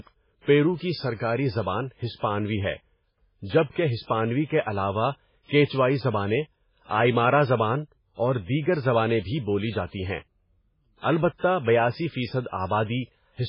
پیرو کی سرکاری زبان ہسپانوی ہے جبکہ ہسپانوی کے علاوہ کیچوائی زبانیں، آئیمارا زبان اور دیگر زبانیں بھی بولی جاتی ہیں۔ البتہ بیاسی فیصد آبادی